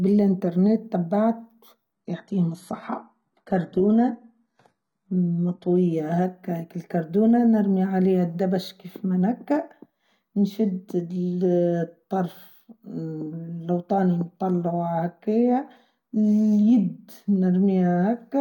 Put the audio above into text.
بالإنترنت تبعت يعطيهم الصحة كاردونة مطوية هكا هكا الكاردونة نرمي عليها الدبش كيفما نكا نشد الطرف لوطاني نطلعه هكايا اليد نرميها هكا